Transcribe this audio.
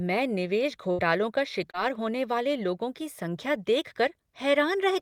मैं निवेश घोटालों का शिकार होने वाले लोगों की संख्या देखकर हैरान रह